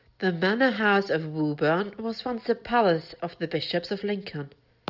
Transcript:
The manor house of Wooburn was once a palace of the Bishops of Lincoln.